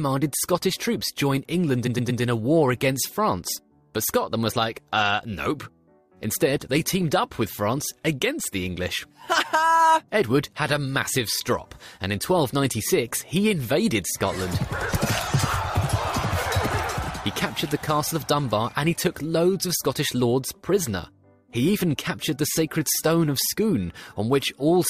demanded Scottish troops join England in a war against France, but Scotland was like, uh, nope. Instead, they teamed up with France against the English. Edward had a massive strop, and in 1296 he invaded Scotland. He captured the castle of Dunbar and he took loads of Scottish lords prisoner. He even captured the sacred stone of Scone, on which all